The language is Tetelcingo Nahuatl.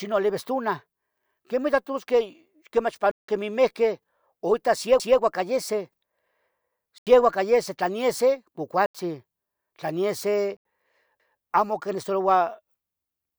non livis tona. Quima tihtosqueh quemach pannoqueh memehqueh horita siua cayese, sieua cayese tlaniese cuacualtzin tlaniese amo icnesesitaroua